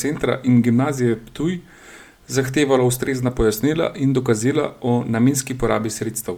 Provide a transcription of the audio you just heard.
centra in Gimnazije Ptuj zahtevalo ustrezna pojasnila in dokazila o namenski porabi sredstev.